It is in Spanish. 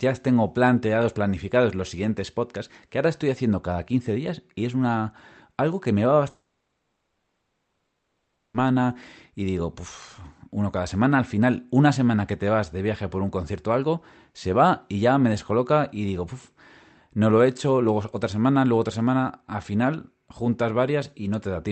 ya tengo planteados, planificados los siguientes podcasts, que ahora estoy haciendo cada 15 días y es una algo que me va bastante semana y digo, puff, uno cada semana. Al final, una semana que te vas de viaje por un concierto o algo, se va y ya me descoloca y digo, no lo he hecho, luego otra semana, luego otra semana, al final juntas varias y no te da